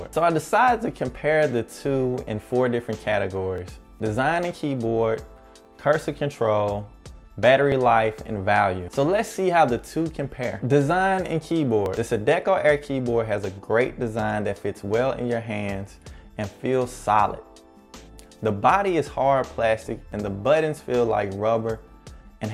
So I decided to compare the two in four different categories, design and keyboard, cursor control, battery life, and value. So let's see how the two compare. Design and keyboard. The Cideko Air keyboard has a great design that fits well in your hands and feels solid. The body is hard plastic and the buttons feel like rubber and